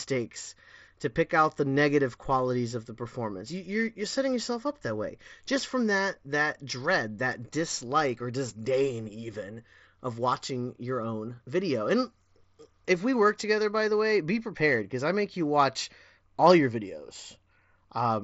mistakes, to pick out the negative qualities of the performance. You, are you're, you're setting yourself up that way just from that that dread, that dislike or disdain even of watching your own video. And if we work together, by the way, be prepared because I make you watch all your videos um,